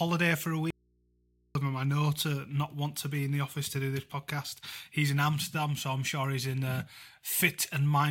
holiday for a week. of him, I know, to not want to be in the office to do this podcast. He's in Amsterdam, so I'm sure he's in a fit and